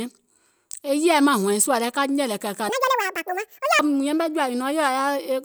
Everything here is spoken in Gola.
e yèɛ maŋ hɔ̀ɛ̀ŋ sùȧ lɛ, e yèɛ maŋ hɔ̀ɛ̀ŋ sùȧ lɛ kɛ̀ kȧ naȧŋ ready wèè aŋ bȧ kpùùmaŋ,